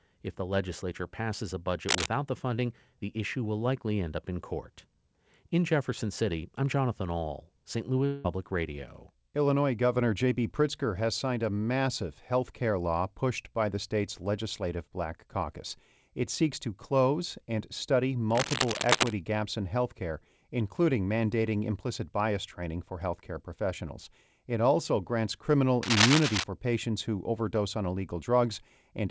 If the legislature passes a budget without the funding, the issue will likely end up in court. In Jefferson City, I'm Jonathan Ahl, St. Louis Public Radio. Illinois Governor J.B. Pritzker has signed a massive health care law pushed by the state's legislative black caucus. It seeks to close and study multiple equity gaps in health care including mandating implicit bias training for healthcare professionals. It also grants criminal immunity for patients who overdose on illegal drugs and